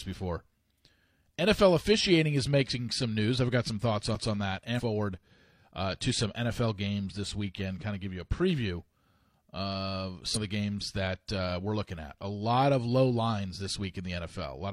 before. NFL officiating is making some news. I've got some thoughts on that, and forward uh, to some NFL games this weekend. Kind of give you a preview of of the games that uh, we're looking at. A lot of low lines this week in the NFL. A lot